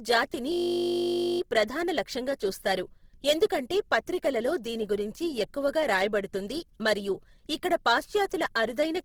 జాతిని ప్రధాన లక్ష్యంగా చూస్తారు, ఎందుకంటే పత్రికలలో దీని గురించి ఎక్కువగా రాయబడుతుంది మరియు ఇక్కడ పాశ్చాత్యుల అరుదైన